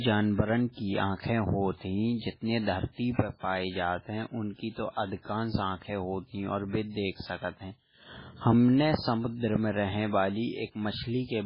जानवरन की आँखें हॉट हैं। जितने धरती पे पाए जात उनकी तो। अधिकांश आँखें हॉट ही और बे देख सकत हैं। हमने समुद्र में रहे वाली एक मछ्ली के